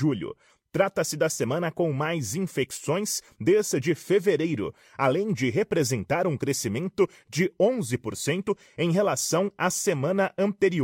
julho. Trata-se da semana com mais infecções desde fevereiro, além de representar um crescimento de 11% em relação à semana anterior.